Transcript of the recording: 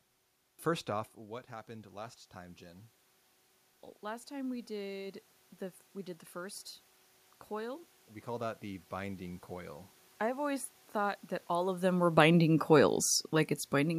First off, what happened last time, Jen? Last time we did the we did the first coil. We call that the binding coil. I've always thought that all of them were binding coils. Like it's binding